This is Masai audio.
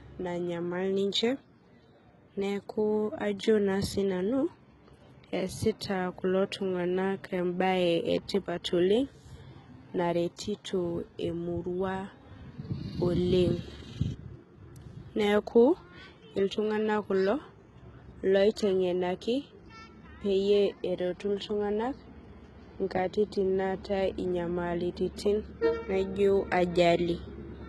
nanyamal ninche neaku ajo ma sinanu easita kulo tunganak embae etipat oleng naretito emuria oleng neaku ltunganak kulo oitemgenaki peretu ltunganak nkatitin naatae nyamalitin naijo ajali.